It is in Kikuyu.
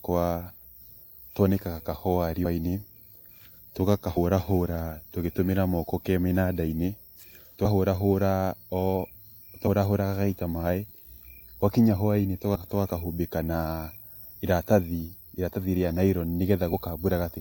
rwakwa nĩ twanĩkaga kahũa riũa-inĩ tũgakahũrahũra tũgĩtũmĩra moko ke mĩnanda-inĩ twakahũrahũra oo twakahũrahũra gagaita maĩ gwakinya hwa-inĩ tũgakahumbĩka na iratathi rĩa naironi nĩgetha gwoka mbura